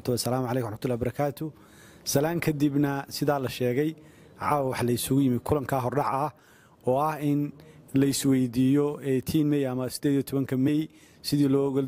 wasalaamu calaykum waraxmatullahi wabarakaatu salaan kadibna sidaa la sheegay caawa wax laysugu yimi kulankaa hordhac ah oo ah in laysweydiiyo mey ama mey sidii loo